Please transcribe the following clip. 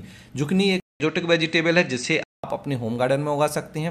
जुकनी एक exotic vegetable है जिसे आप अपने होम गार्डन में उगा सकते हैं